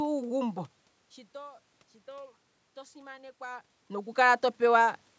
uugumbo shito shito simanekwa noku kala to pewa